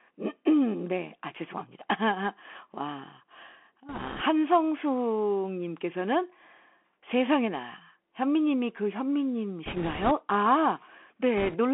네, 아, 죄송합니다. 와, 아, 한성숙님께서는 세상에나, 현미님이 그 현미님이신가요? 아, 네,